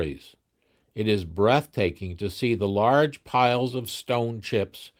quarries. It is breathtaking to see the large piles of stone chips